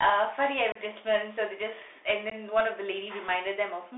a funny advertisement so they just and then one of the lady reminded them of